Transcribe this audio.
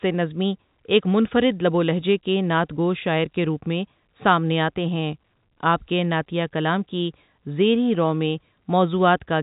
سے نظمی ایک منفرد لب و لہجے کے نعت گو شاعر کے روٗپ میں سامنے آتے ہیں آپ کے نعتیہ کلام کی زیریں رَو میں موضوعات کا